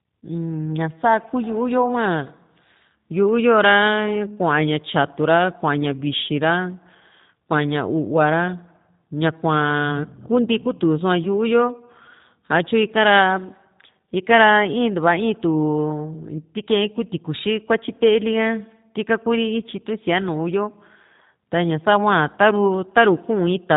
ñaa sa´aku yo´hua yu´u yo´ra kua´n ña tyaru ra kua ña vivi ra kua´n ña u´va ra ñakua kunti kutuso´a yu´u yo satyu ika´ra ikara intuba itu tii ka´en ku tikuxi kuatyi peli ka tika kuru ityitu síaa nu´u yo ta´ña sahua taru taru ikuu´n in